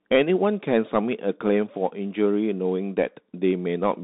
anyone can submit a claim for injury knowing that they may not